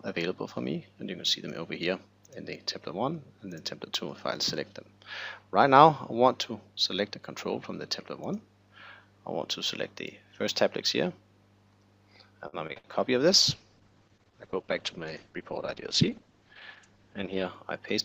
available for me, and you can see them over here in the template 1 and the template 2 if I select them. Right now I want to select a control from the template 1. I want to select the first tablix here and i make a copy of this. I go back to my report RDLC and here I paste